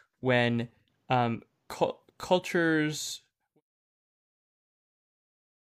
when um, cu- cultures when the sort of the status quo was uprooted